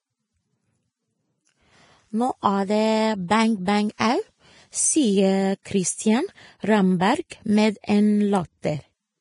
Nå er det "bang-bang-au!", sier Christian Ramberg med en latter.